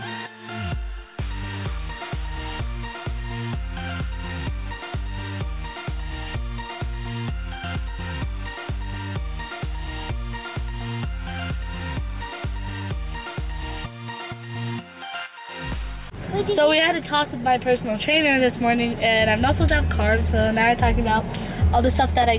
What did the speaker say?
So we had to talk with my personal trainer this morning, and I'm not supposed to have carbs, so now I'm talking about all the stuff that I